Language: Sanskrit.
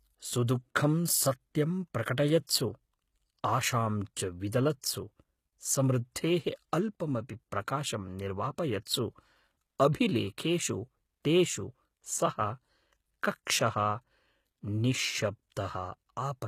सुदुःखं सत्यं प्रकटयत्सु, आशां च विदलत्सु, समृद्धेः अल्पमपि प्रकाशम् निर्वापयत्सु अभिलेखेषु तेषु सः कक्षः निश्शब्दः